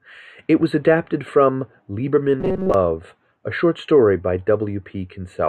It was adapted from "Lieberman in Love", a short story by W. P. Kinsella.